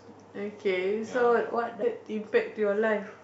okay so what impact to your life